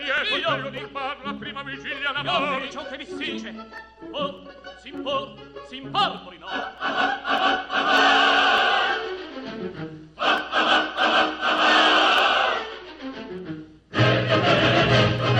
lieto quello di far la prima vigilia d'amor io ciò che mi si dice or oh, s'impor s'impor morino